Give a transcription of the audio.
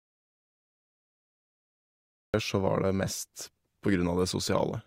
ellers så var det mest på grunn av det sosiale.